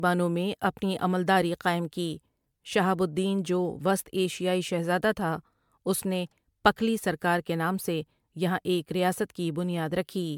معنوں میں اپنی عملداری قائم کی شہاب الدین جو وسط ایشیائی شہزادہ تھا اس نے پکھلی سرکار کے نام سے یہاں ایک ریاست کی بنیاد رکھی ۔